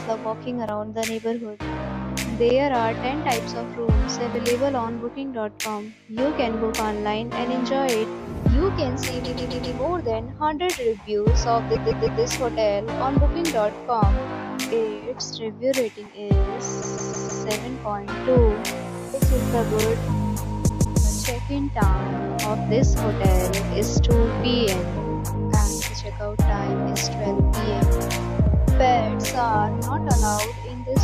love walking around the neighborhood. There are 10 types of rooms available on booking.com. You can book online and enjoy it. You can see more than 100 reviews of this hotel on booking.com. Its review rating is 7.2 which is the good check-in time of this hotel is 2 pm and the checkout time is 12 pm. Pets are not allowed in this